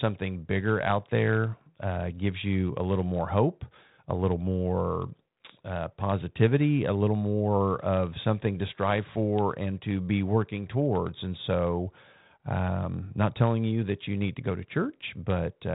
something bigger out there uh, gives you a little more hope, a little more uh, positivity, a little more of something to strive for and to be working towards. And so, um, not telling you that you need to go to church, but